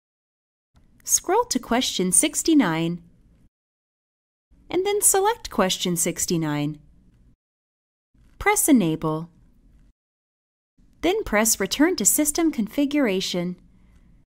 Scroll to question 69 and then select question 69. Press Enable. Then press Return to System Configuration.